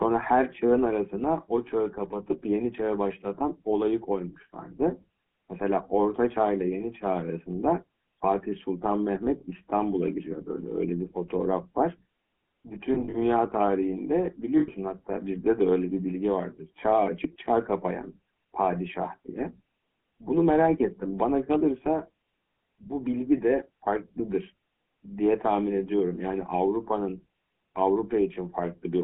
Sonra her çağın arasına o çağı kapatıp yeni çağı başlatan olayı koymuşlardı. Mesela orta çağ ile yeni çağ arasında Fatih Sultan Mehmet İstanbul'a giriyor böyle. Öyle bir fotoğraf var. Bütün dünya tarihinde biliyorsun hatta bizde de öyle bir bilgi vardır. Çağ açık, çağ kapayan padişah diye. Bunu merak ettim. Bana kalırsa bu bilgi de farklıdır diye tahmin ediyorum. Yani Avrupa'nın Avrupa için farklı bir